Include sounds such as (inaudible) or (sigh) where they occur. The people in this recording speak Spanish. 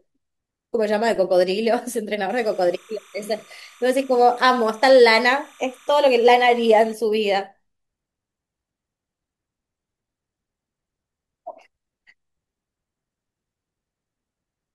¿cómo se llama? De cocodrilos, (laughs) entrenador de cocodrilos. ese. Entonces, como amo, está Lana, es todo lo que Lana haría en su vida.